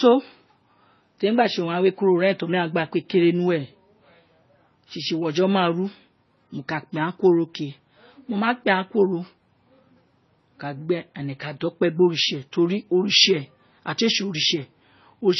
ti emi gba se urun ghan kuro ira eren ti omaghan gbe kpe kere ni uwe sisi ughojo māāru mo ka kpe aghan kuoro ke ino ina kpe aghan kuoro mo ka da ọ kpe gbe oritse tori oritse, ira te se oritse, oritse